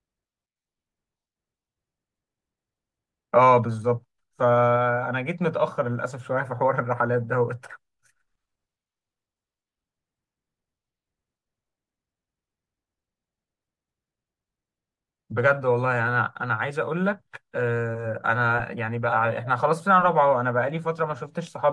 اه بالظبط فانا جيت متاخر للاسف شويه في حوار الرحلات ده بجد والله يعني انا انا عايز اقول لك آه انا يعني بقى احنا خلاص في سنه رابعه وانا بقى لي فتره ما شفتش صحابنا